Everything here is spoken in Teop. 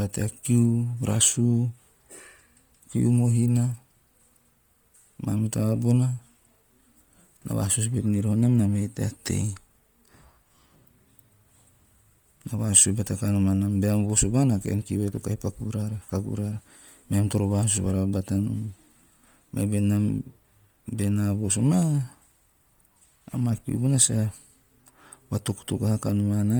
va tea kiu rasuu, kiuu mohina, mamihhu taba bona na vasusu pete niroho nam nam he tea tei. Na sue bata kanom anam, "beam vos vaan, a kaeen kiu vai to kahi paku raara, meam toro vasusu varaba bata nieve." Me benam vosu maa, maa kiu bona sa vatoku toku haa kinom anaa